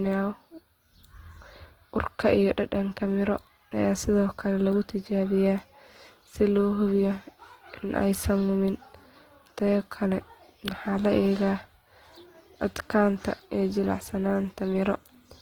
urka iyo dhadhanka miro ayaa sidoo kale lagu tijaabiyaa si loo hubiyo in aysan lumin tayo kale waxaa la eegaa adkaanta iyo jilicsanaanta miro